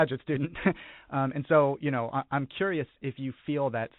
graduate student, um, and so you know I- I'm curious if you feel that